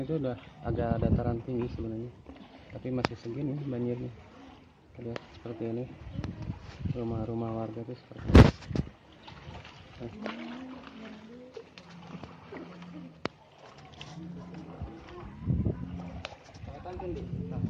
tuh udah agak dataran tinggi sebenarnya tapi masih segini banjirnya lihat seperti ini rumah-rumah warga tuh seperti ini Ah,